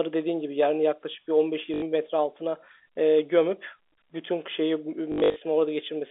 dediğin gibi yerini yaklaşık bir 15-20 metre altına e, gömüp bütün şeyi mevsimi orada geçirmesini